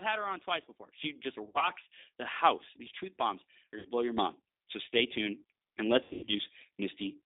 had her on twice before. She just rocks the house. These truth bombs are going to blow your mind. So stay tuned and let's introduce Misty